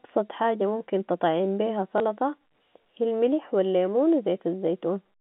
ابسط حاجة ممكن تطعم بيها سلطة هي الملح و الليمون و زيت الزيتون.